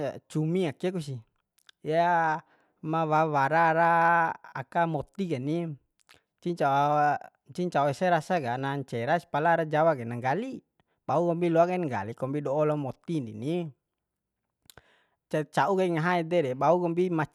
cumi ake kusi ma wawara ara aka moti keni cinca ncihi ncao ese rasa ka na nceras pala ara jawa ke na nggali bau kombi loa kain nggali kombi do'o lao motin deni ca'u kaik ngaha ede re bau kombi maci